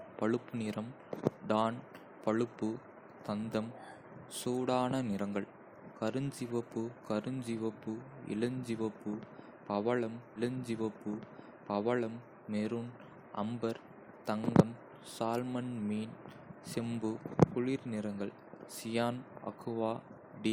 பழுப்பு நிறம், டான், பழுப்பு. தந்தம், சூடான நிறங்கள், கருஞ்சிவப்பு. கருஞ்சிவப்பு, இளஞ்சிவப்பு, பவளம். மெரூன், அம்பர், தங்கம். சால்மன் மீன், செம்பு, குளிர் நிறங்கள், சியான். அக்வா,